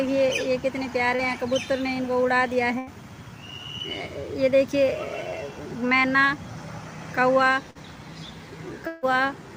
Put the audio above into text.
देखिए ये कितने प्यारे हैं कबूतर ने इनको उड़ा दिया है ये देखिए मैना कौआ कौआ